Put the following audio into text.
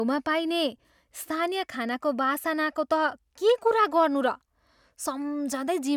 पाइने स्थानीय खानाको वासनाको त के कुरा गर्नु र? सम्झँदै